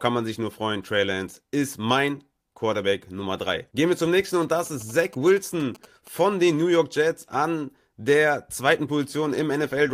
kann man sich nur freuen. Trey Lance ist mein Quarterback Nummer 3. Gehen wir zum nächsten und das ist Zach Wilson von den New York Jets an der zweiten Position im NFL-Draft.